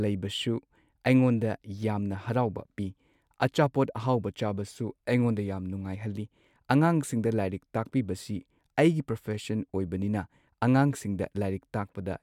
ꯂꯩꯕꯁꯨ ꯑꯩꯉꯣꯟꯗ ꯌꯥꯝꯅ ꯍꯔꯥꯎꯕ ꯄꯤ ꯑꯆꯥꯄꯣꯠ ꯑꯍꯥꯎꯕ ꯆꯥꯕꯁꯨ ꯑꯩꯉꯣꯟꯗ ꯌꯥꯝ ꯅꯨꯡꯉꯥꯏꯍꯜꯂꯤ ꯑꯉꯥꯡꯁꯤꯡꯗ ꯂꯥꯏꯔꯤꯛ ꯇꯥꯛꯄꯤꯕꯁꯤ ꯑꯩꯒꯤ ꯄ꯭ꯔꯣꯐꯦꯁꯟ ꯑꯣꯏꯕꯅꯤꯅ ꯑꯉꯥꯡꯁꯤꯡꯗ ꯂꯥꯏꯔꯤꯛ ꯇꯥꯛꯄꯗ